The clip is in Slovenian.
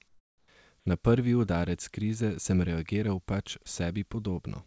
Na prvi udarec krize sem reagiral pač sebi podobno.